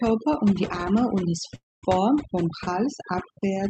Oberkörper und die Arme und ist vorn vom Hals abwärts